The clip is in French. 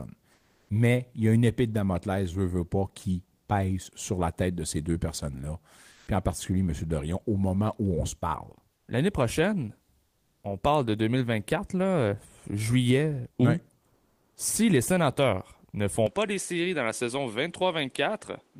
mais il y a une épée de Damoclès, je veux pas, qui pèse sur la tête de ces deux personnes-là, puis en particulier M. Dorion, au moment où on se parle. L'année prochaine, on parle de 2024, là, euh, juillet, août. Si les sénateurs ne font pas des séries dans la saison 23-24, DJ